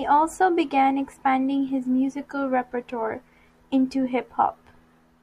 also began expanding his musical repertoire into hip hop.